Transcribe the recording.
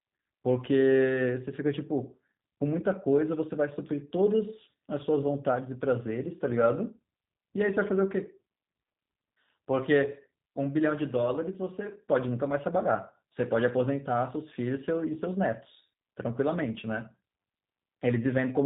Porque você fica, tipo, com muita coisa, você vai suprir todas as suas vontades e prazeres, tá ligado? E aí você vai fazer o quê? Porque um bilhão de dólares você pode nunca mais trabalhar. Você pode aposentar seus filhos seu- e seus netos, tranquilamente, né? Eles vivendo como